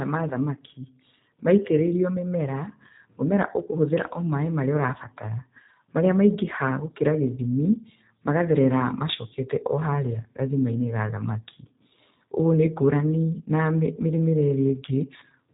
ma thamaki, maitĩrĩrio mĩmera, mũmera ũkũhũthĩra o maaĩ marĩa ũrabatara, marĩa maingĩha gũkĩra gĩthimi, magatherera macokete o haarĩ gathima-inĩ ga thamaki. Ũũ nĩ ngũrani na mĩrĩmĩre ĩrĩa ĩngĩ,